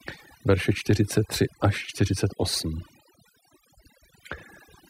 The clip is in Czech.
verše 43 až 48.